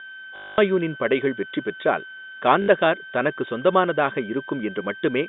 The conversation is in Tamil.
ஹுமாயூனின் படைகள் வெற்றி பெற்றால், காந்தகார் தனக்கு சொந்தமானதாக இருக்கும் என்று மட்டுமே